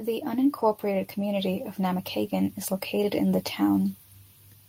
The unincorporated community of Namekagon is located in the town.